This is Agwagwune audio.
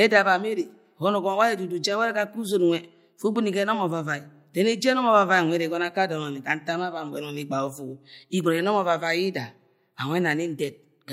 ẹda ban ẹrẹ ubọni ugọmọ ware dududu ujat va akẹ uzod nwẹ uju ugbɨni ga ẹnọm ọvavai dẹn eje ẹnọm ọvavai nwẹ ẹrẹ ẹgọnọ akẹ adọn ọnnẹ ga ntak igbɨni ẹnọm ọvavai yẹ ida ulangẹ ena ni-nded ga